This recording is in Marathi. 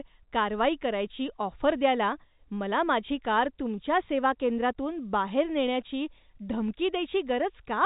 कारवाई करायची ऑफर द्यायला, मला माझी कार तुमच्या सेवा केंद्रातून बाहेर नेण्याची धमकी द्यायची गरज का